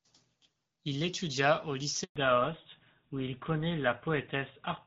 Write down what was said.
Il étudia au Lycée d'Aoste où il connaît la poétesse